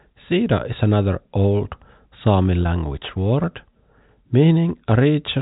Siida is another old Sami language word, meaning a region